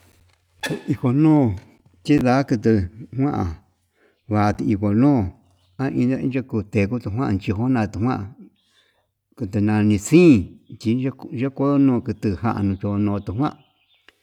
Ndo ikonu chinda kutu na'a kua ti iko nuu, naina tu tekute nachinatu chiona tuna'a kutu nani xí chinokono nditiján tonojuan,